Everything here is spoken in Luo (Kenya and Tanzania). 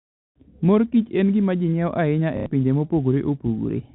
Mor kich en gima ji ng'iewo ahinya pinje mopogore opogore.